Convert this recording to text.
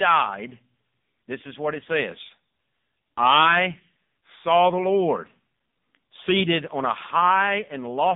died, this is what it says I saw the Lord seated on a high and